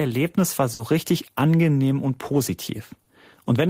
Erlebnis war so richtig angenehm und positiv? Und wenn